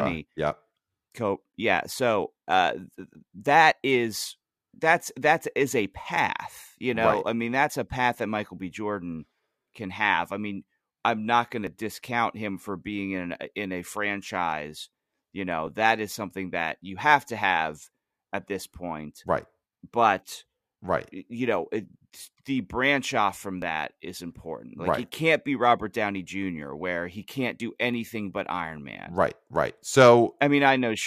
money. Yep. Co- yeah. So uh, that is that's that is is a path, you know. Right. I mean, that's a path that Michael B. Jordan can have. I mean, I'm not going to discount him for being in in a franchise. You know, that is something that you have to have at this point, right? But right you know it, the branch off from that is important like right. he can't be robert downey jr where he can't do anything but iron man right right so i mean i know